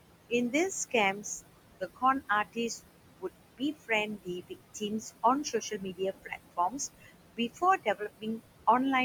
in these scams the con artist would befriend the victims on social media platforms before developing online